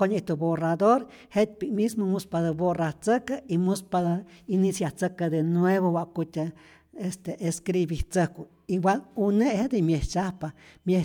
nyä'ijtu borrador, jetpi'k mismo muspatä borratzäkä y muspatä iniciatzäkä de nuevo wakutyä este escribitzäjku, igual une' jetij myesyajpa,